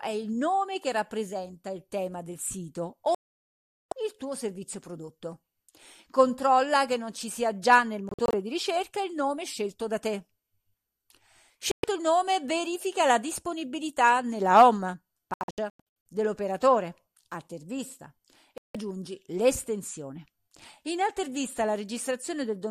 è il nome che rappresenta il tema del sito, il tuo servizio prodotto. Controlla che non ci sia già nel motore di ricerca il nome scelto da te. Scelto il nome, verifica la disponibilità nella home page dell'operatore Altervista e aggiungi l'estensione. In Altervista la registrazione del